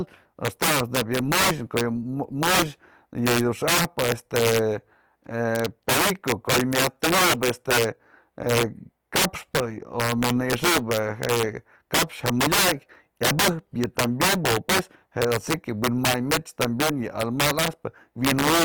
axtamët's nebya yë muxën yë dun xa'apë este perico ko'o myaj tëkëp este ka'axpë o myaj në i'ixëp je kapxë je mëdyakë iabëj yë tambien bë pues, es asi que wi'in mayn myet'spë tambien yë animal a'axpë, wi'in jëwëp